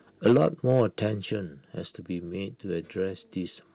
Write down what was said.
A lot more attention has to be made to address this